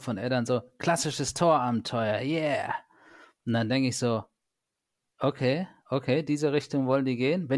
und er dann so, klassisches Torabenteuer, yeah. Und dann denke ich so, okay, okay, diese Richtung wollen die gehen, bin